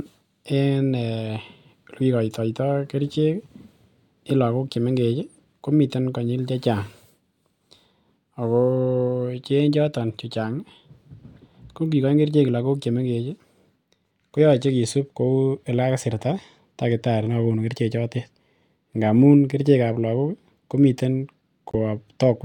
en um elekikoitoitoo kerichek ih en lagok chemengech ih komiten konyil chechang ako che en choton chu chang ih ko ngikoin kerichek lagok chemengech ih koyoche kisib kou elekakisirta takitari nekokunu kerichek chotet ngamun kerichek ab lagok ih komiten koyob tokwek